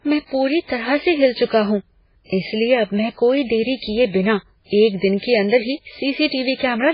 मैं पूरी तरह से हिल चुका हूँ, इसलिए अब मैं कोई देरी किए बिना एक दिन के अंदर ही C C T V camera